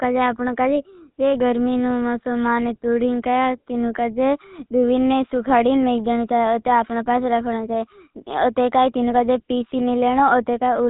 जे गर्मी नो मसो माने तूड़ी न कहा। जे दुवीन ने सुखाड़ीन में जाने चाहे। अते आपने पास रखना चाहे। जे पीसी न लेना उलन